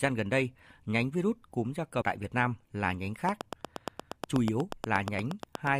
gian gần đây, nhánh virus cúm da cầm tại Việt Nam là nhánh khác, chủ yếu là nhánh